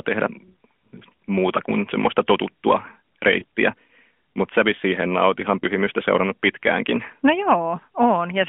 tehdä muuta kuin semmoista totuttua reittiä. Mutta sä siihen Henna oot ihan pyhimystä seurannut pitkäänkin. No joo, on. Ja